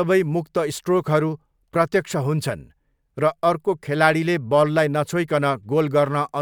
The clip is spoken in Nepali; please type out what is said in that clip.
सबै मुक्त स्ट्रोकहरू 'प्रत्यक्ष' हुन्छन् र अर्को खेलाडीले बललाई नछोइकन गोल गर्न